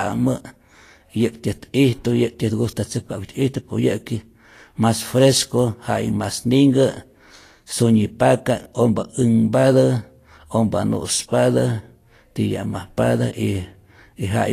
yä'ktyät ijtu, yä'ktyät gustatzäkpa jakutyät ijtu por yä'ki mas fresco, ja ij mas ninhkä, sunyi paka'k, ompa änhpatät, ompa nu'spatä, tiya'majpatä y y ja'i